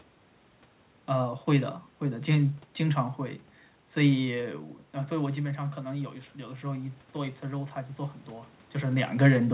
呃，会的，会的，经经常会。所以我，呃，所以我基本上可能有一时有的时候一做一次肉菜就做很多，就是两个人